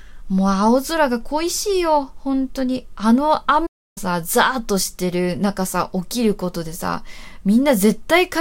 もう青空が恋しいよ。本当に。あの雨さ、ザーっとしてる中さ、起きることでさ、みんな絶対